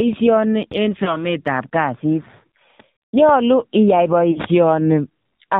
boisioni en sometab kasit. Nyalu iyai boisioni